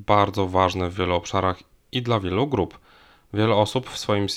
bardzo ważne w wielu obszarach i dla wielu grup. Wiele osób w swoim